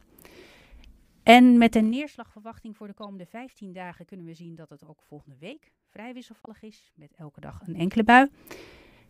En met een neerslagverwachting voor de komende 15 dagen kunnen we zien dat het ook volgende week vrij wisselvallig is, met elke dag een enkele bui.